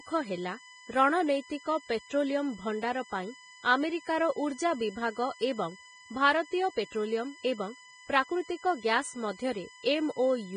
ହେଲା ରଣନୈତିକ ପେଟ୍ରୋଲିୟମ ଭଣ୍ଡାର ପାଇଁ ଆମେରିକାର ଉର୍ଜା ବିଭାଗ ଏବଂ ଭାରତୀୟ ପେଟ୍ରୋଲିୟମ ଏବଂ ପ୍ରାକୃତିକ ଗ୍ୟାସ ମଧ୍ୟରେ ଏମ୍‌.ଓ.ୟୁ,